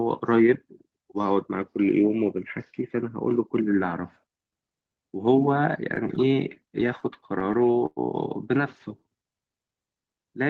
هو قريب وهقعد معاه كل يوم وبنحكي فانا هقول له كل اللي اعرفه وهو يعني ايه ياخد قراره بنفسه